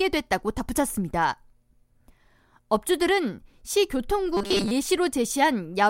설계됐다고 덧붙였습니다. 업주들은 시 교통국이 예시로 제시한 야외